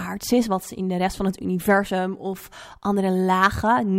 aards is, wat ze in de rest van het universum of andere lagen